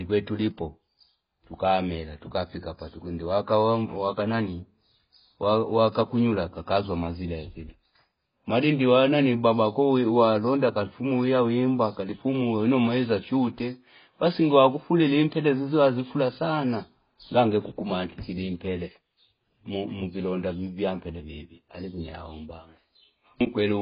kwetu lipo. Tukamela, tukafika patu kundi. Waka wangu, waka nani? Waka kukunyula kakazwa mazila ya zile. Malindi wana ni mbabako wa Londa, Kalifumu. Yawi imba, Kalifumu, ino maiza chute. Pasi ngu wangu fuli liimpele, zizi wazifula sana. Ngange kukumanti ziliimpele. Mbili Londa, mbili yampele bibi. Halifunia mbanga.